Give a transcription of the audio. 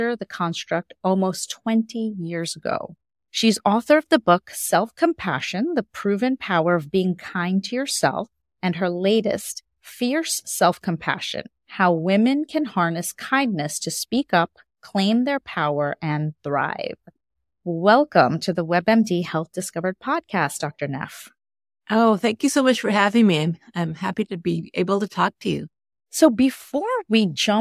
the construct almost 20 years ago. She's author of the book Self Compassion The Proven Power of Being Kind to Yourself, and her latest, Fierce Self Compassion How Women Can Harness Kindness to Speak Up, Claim Their Power, and Thrive. Welcome to the WebMD Health Discovered podcast, Dr. Neff. Oh, thank you so much for having me. I'm, I'm happy to be able to talk to you. So, before we jump